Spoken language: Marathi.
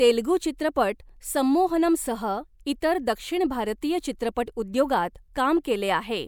तेलगू चित्रपट संमोहनमसह इतर दक्षिण भारतीय चित्रपटउद्योगांत काम केले आहे.